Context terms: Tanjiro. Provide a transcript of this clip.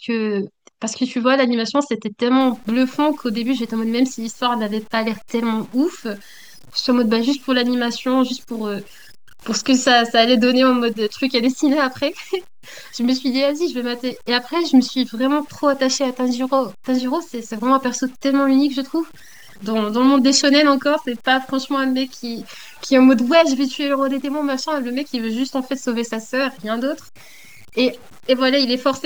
que, parce que tu vois, l'animation, c'était tellement bluffant qu'au début, j'étais en mode, même si l'histoire n'avait pas l'air tellement ouf, je suis en mode, bah, juste pour l'animation, juste pour, euh, pour ce que ça, ça allait donner en mode truc à dessiner après. Je me suis dit, vas-y, je vais mater. Et après, je me suis vraiment trop attachée à Tanjiro. Tanjiro, c'est c'est vraiment un perso tellement unique, je trouve. Dans, dans le monde des shonen encore, c'est pas franchement un mec qui, qui est en mode, ouais, je vais tuer le roi des démons, machin. Le mec, il veut juste en fait sauver sa sœur, rien d'autre. Et, et voilà, il est forcé